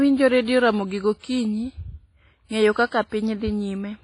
Awinjo redio ramogi gokinyi ng'eyo kaka piny dhi nyime